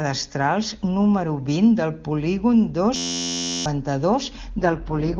cadastrals número vint del polígon dos cinquanta-dos del polígon